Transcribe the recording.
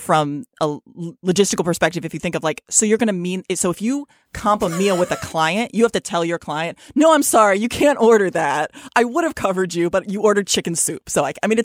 from a logistical perspective if you think of like so you're going to mean so if you comp a meal with a client you have to tell your client no i'm sorry you can't order that i would have covered you but you ordered chicken soup so like i mean it's